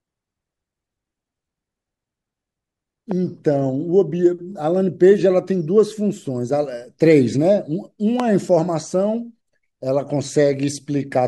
Então, o obje- a landing page ela tem duas funções, ela- três, né? Um- Uma é informação, ela consegue explicar